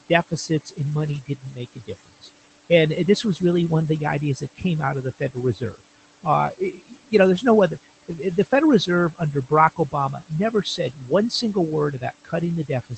deficits and money didn't make a difference. And this was really one of the ideas that came out of the Federal Reserve. Uh, you know, there's no other. The Federal Reserve under Barack Obama never said one single word about cutting the deficit